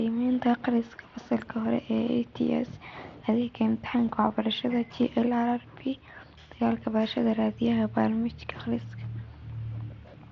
Qiimaynta Akhriska Fasalka Hore ETS Adeega Imtixaanka Waxbarashada GLRRP dalka ee Barashada Raadiyaha iyo Barnaamijka Akhriska